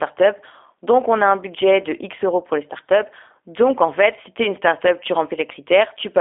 startups. Donc, on a un budget de X euros pour les startups. Donc, en fait, si tu es une startup, tu remplis les critères, tu peux